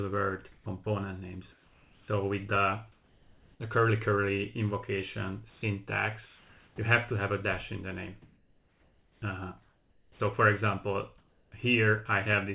word component names. So with the, the curly curly invocation syntax, you have to have a dash in the name. Uh, so for example, here I have this